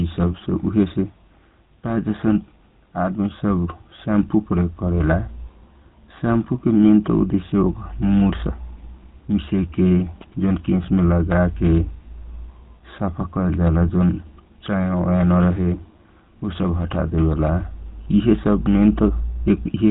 उहे छे आदमी सब ज्यादा सेमफो से केश ओश धोवेला एकरा प्रयोग छे केश मे चाया नहोभेला उहे से यि बहुत प्रयोग मे